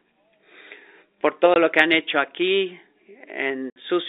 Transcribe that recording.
por todo lo que han hecho aquí, en su